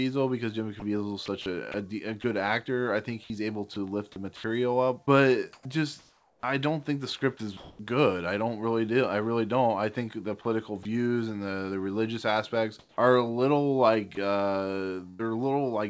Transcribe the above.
Caviezel, because Jim Caviezel is such a, a, a, good actor, I think he's able to lift the material up. But just I don't think the script is good. I don't really do. I really don't. I think the political views and the, the religious aspects are a little like uh, they're a little like